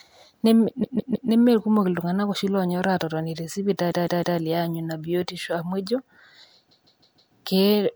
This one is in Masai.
nemekumok iltung'ana oshi lonyorr atotoni tesipatali aanyu ina biotisho amu ejo,